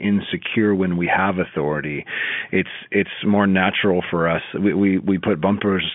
insecure when we have authority. It's it's more natural for us. We we, we put bumper